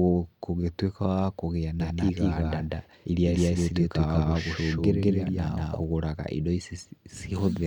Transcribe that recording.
kũngĩtuĩka wa kũgĩa na iganda irĩa cirĩtuĩkaga wa gũcũngĩrĩria na kũgũraga indo ici ciĩ hũthĩre